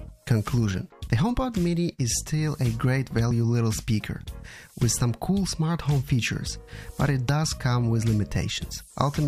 Conclusion The HomePod mini is still a great value little speaker with some cool smart home features, but it does come with limitations.